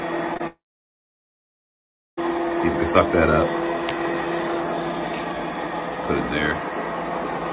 See if we can suck that up. Put it there.